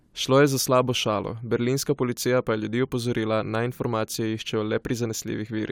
Šlo je za slabo šalo, berlinska policija pa je ljudi opozorila, naj informacije iščejo le pri zanesljivih